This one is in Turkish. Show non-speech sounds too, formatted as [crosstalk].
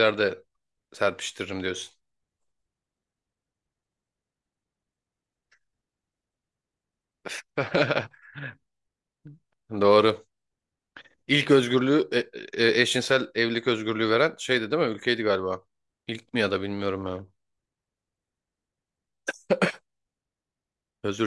de serpiştiririm diyorsun. [laughs] Doğru. İlk özgürlüğü e- e- e, eşcinsel evlilik özgürlüğü veren şeydi değil mi? Ülkeydi galiba. İlk mi ya da bilmiyorum ya. Özür